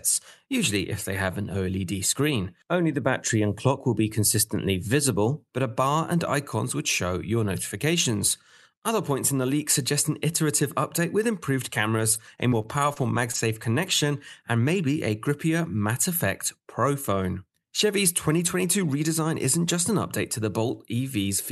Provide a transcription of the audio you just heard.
usually if they have an OLED screen. Only the battery and clock will be consistently visible, but a bar and icons would show your notifications. Other points in the leak suggest an iterative update with improved cameras, a more powerful MagSafe connection, and maybe a grippier Matte Effect Pro phone. Chevy's 2022 redesign isn't just an update to the Bolt EV's